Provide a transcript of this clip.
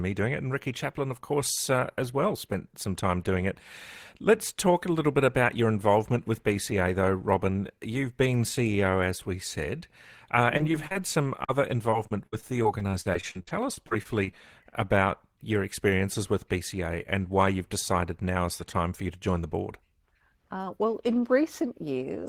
me doing it. And Ricky Chaplin, of course, uh, as well, spent some time doing it. Let's talk a little bit about your involvement with BCA, though, Robyn. You've been CEO, as we said, uh, and you've had some other involvement with the organisation. Tell us briefly about your experiences with BCA and why you've decided now is the time for you to join the board. Uh, well, in recent years,